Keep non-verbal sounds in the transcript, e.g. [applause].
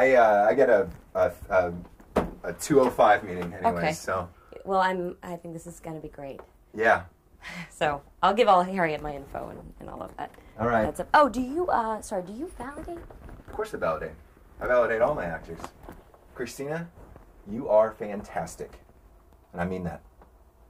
I, uh, I get a, a, a, a 205 meeting anyway, okay. so. Well, I'm, I think this is going to be great. Yeah. [laughs] so I'll give all Harriet my info and, and all of that. All right. That's a, oh, do you? Uh, sorry, do you validate? Of course, I validate. I validate all my actors. Christina, you are fantastic, and I mean that.